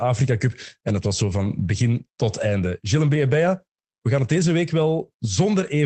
Afrika Cup. En dat was zo van begin tot einde. Gilles Bebeya, we gaan het deze week wel zonder Evert